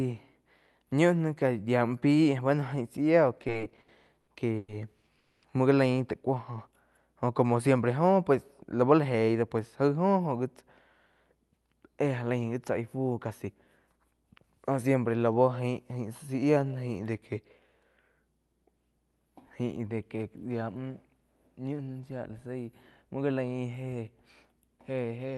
ñiu náh ká yía múh pih bueno jain zá yía óh que, que muo gá lain taig cúo jo como siempre joh pues lau la jeíh do pues aíg óh gó gi tsáh éh já lain gi tsá íh fu casi jo siempre lau jain-jain zah yía jain de que. Jain de que yiá múh ñiu náh shía la zaí já lain je-je